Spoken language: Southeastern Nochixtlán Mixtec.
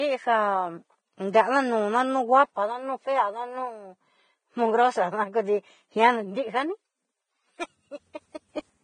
nanijan inndiana nuna no'o guapa na fea na'a nuu mugrosa jan kudii ña'a diani, jajaja.